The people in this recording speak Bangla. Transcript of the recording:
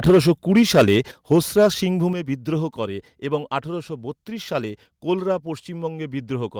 আঠারোশো কুড়ি সালে হোসরা সিংভূমে বিদ্রোহ করে, এবং আঠারোশো বত্রিশ সালে কোলরা পশ্চিমবঙ্গে বিদ্রোহ